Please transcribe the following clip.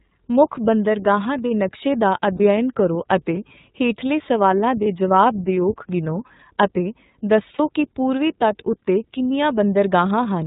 ਮੁੱਖ ਬੰਦਰਗਾਹਾਂ ਦੇ ਨਕਸ਼ੇ ਦਾ ਅਧਿਐਨ ਕਰੋ ਅਤੇ ਹੇਠਲੇ ਸਵਾਲਾਂ ਦੇ ਜਵਾਬ ਦਿਉਕ ਗਿਣੋ ਅਤੇ ਦੱਸੋ ਕਿ ਪੂਰਵੀ ਤਟ ਉੱਤੇ ਕਿੰਨੀਆਂ ਬੰਦਰਗਾਹਾਂ ਹਨ।